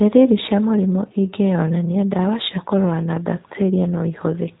Ndariri cia mũrimũ ingĩyonanania, ndawa cia kũrũa na mbakteria noihũthĩke